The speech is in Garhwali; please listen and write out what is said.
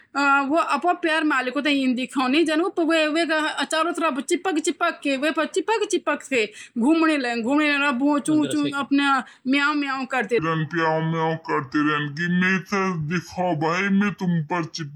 वो अपने परितंत्र अपह संतुलन कनके बनोंद यो सबसे बड़ो क्वेश्चन ची वो क्या होन्दु सबके सबके यो ग्रुप मा होन्दु और बड़ी भूमिका होंदी वो यो ग्रुप माँ होंद और वो क्या कण की अपह यो मुखिया चुनड़ जन हमउ घरो मुखिया होन्दु देश मुख्या हौंडा तोह